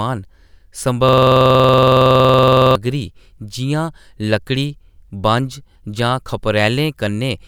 संभवतः समग्गरी, जिʼयां लकड़ी, बंझ, जां खप्परैलें कन्नै